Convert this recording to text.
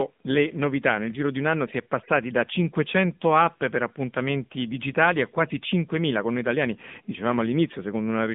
le novità, nel giro di un anno si è passati da 500 app per appuntamenti digitali a quasi 5.000, con noi italiani dicevamo all'inizio, secondo una